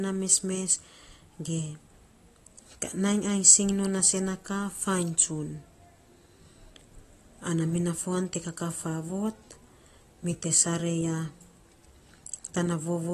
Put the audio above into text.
na mesmes ge nainy ai sing non na isen na kaa fuainy tsuiny ana mi na fuan te kaa faavot mi te sarei ya tana vovou